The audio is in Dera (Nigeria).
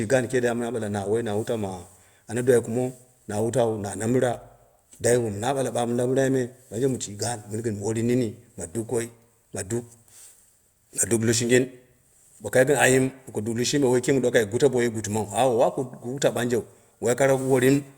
gaan kiim yadde ɓamuna ɓala la wutan ma na dwai kumo na wutau na namɨra dai wom ɓamu na ɓala la mirai me ɓangje mu tui gaan, mɨn gɨn tui gaan min gɨn worin nini ma dup koma dup lushunggin, bo kai gɨn ayim. ɗuko duniya ɓangje woi kii mi ɗuwa ka gute boi gutumau awo waku wutau ɓangeu, ka woi kara worin